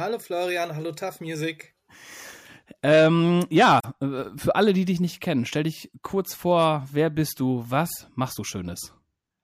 Hallo Florian, hallo Tough Music. Ähm, ja, äh, für alle, die dich nicht kennen, stell dich kurz vor, wer bist du, was machst du Schönes?